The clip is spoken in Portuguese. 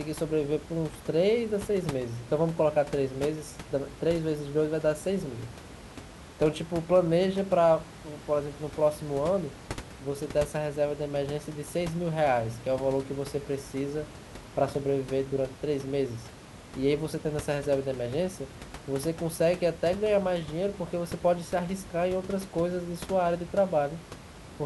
sobreviver por uns três a seis meses. Então vamos colocar três meses, dá- três vezes dois vai dar seis mil. Então, tipo, planeja para, por por exemplo, no próximo ano, você ter essa reserva de emergência de seis mil reais, que é o valor que você precisa para sobreviver durante três meses. E aí você tendo essa reserva de emergência, você consegue até ganhar mais dinheiro porque você pode se arriscar em outras coisas de sua área de trabalho.